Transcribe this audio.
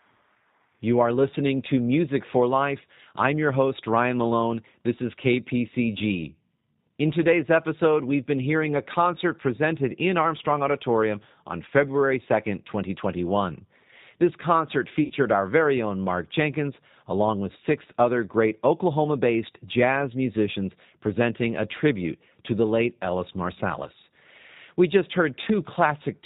You are listening to Music for Life. I'm your host, Ryan Malone. This is KPCG. In today's episode, we've been hearing a concert presented in Armstrong Auditorium on February 2nd, 2021. This concert featured our very own Mark Jenkins, along with six other great Oklahoma based jazz musicians presenting a tribute to the late Ellis Marsalis. We just heard two classic